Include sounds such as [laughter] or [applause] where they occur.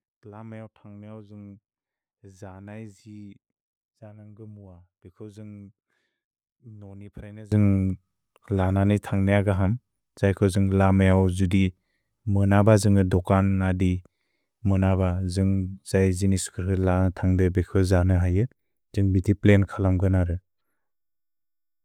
लम यौ थन्गन द्जुन्ग् जनय्जि [hesitation] जनन्ग्मुव, बेको [hesitation] जुन्ग् नोनि प्रए न जुन्ग् लन नि थन्गन अगहन्, जय्गो जुन्ग् लम यौ जुदि मुनब जुन्ग् दुकन् नदि मुनब, जुन्ग् जय् जिनि स्क्रिल थन्ग्दे बेको जनहये, द्जुन्ग् बिति प्लेन् खलम् गेनरे।